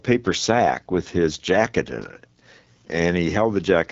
paper sack with his jacket in it. And he held the jacket